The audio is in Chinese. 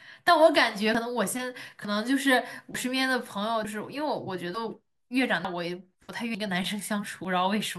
但我感觉可能我现可能就是我身边的朋友，是因为我我觉得越长大，我也不太愿意跟男生相处，不知道为什